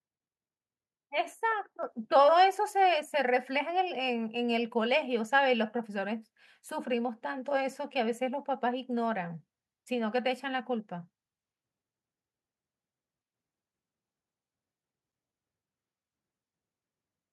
exacto, todo eso se, se refleja en el, en, en el colegio, ¿sabes? Los profesores sufrimos tanto eso que a veces los papás ignoran, sino que te echan la culpa.